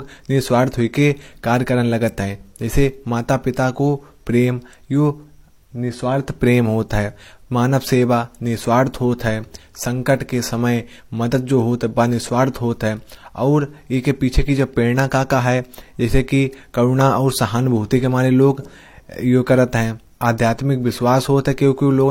निस्वार्थ विकी कार्यक्रम लगाता है। ऐसे माता पिता को प्रेम निस्वार्थ प्रेम होता है। मानव सेवा निस्वार्थ होता है संकट के समय मदद जो होत बा निस्वार्थ होता है। और यह के पीछे की जब प्रेरणा कहता है इसे की करुणा और सहानुभूति के मारे लोग योग करते हैं। आध्यात्मिक विश्वास होता क्योंकि उनके